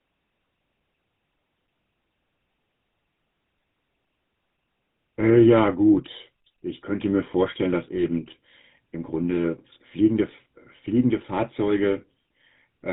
Äh, ja, gut. Ich könnte mir vorstellen, dass eben im Grunde fliegende, fliegende Fahrzeuge